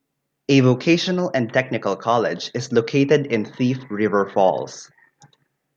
A vocational and technical college is located in Thief River Falls.